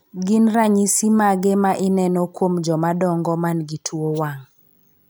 Gin ranyisi mage ma ineno kuom joma dongo man gi tuo wang'